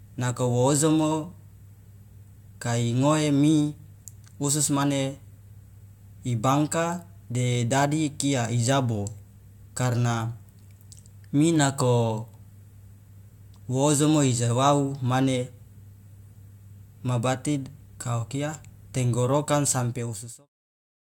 nako woojomo kai ngoe mi usus mane ibangka de dadi kia jabo karna mi nako woojomo ijau au mane ma bati ka tenggorokan sampe usus oka mane ija